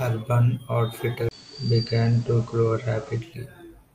Urban Outfitters' began to grow rapidly.